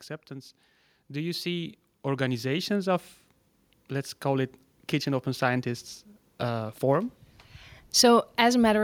acceptance do you see organizations of let's call it kitchen open scientists uh, form so as a matter